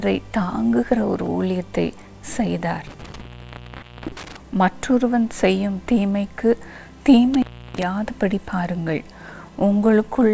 தாங்குகிற ஒரு ஊழியத்தை செய்தார் மற்றொருவன் செய்யும் தீமைக்கு தீமை செய்யாதபடி பாருங்கள் உங்களுக்குள்ளும்